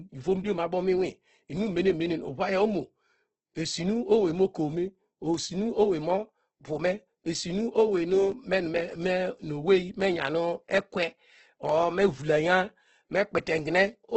ivomdiona abomi inwi inimene uvaya ono esinu oweymo kowme esinu owey me bo me esinu ewey nu menme owey menjanu ekwe or mevlaya mekpeteme